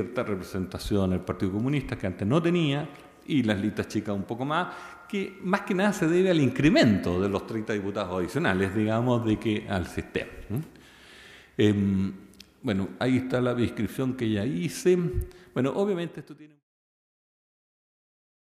cierta representación el Partido Comunista que antes no tenía, y las listas chicas un poco más, que más que nada se debe al incremento de los 30 diputados adicionales, digamos, de que al sistema. Em, bueno, ahí está la descripción que ya hice. Bueno, obviamente esto tiene un problema de impopularidad en el aumento